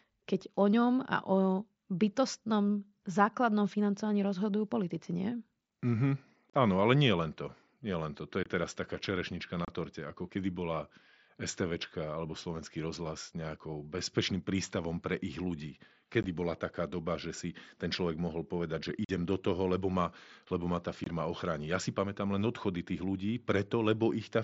keď o ňom a o bytostnom základnom financovaní rozhodujú politici, nie? Mhm, Áno, ale nie len to. Nie len to. To je teraz taká čerešnička na torte, ako kedy bola STVčka alebo slovenský rozhlas nejakou bezpečným prístavom pre ich ľudí. Kedy bola taká doba, že si ten človek mohol povedať, že idem do toho, lebo ma, lebo ma tá firma ochráni. Ja si pamätám len odchody tých ľudí, preto, lebo ich tá